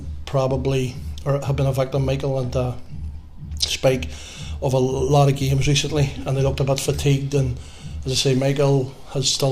probably or have been a victim. Michael and uh, Spike of a lot of games recently, and they looked a bit fatigued and as I say, Michael has still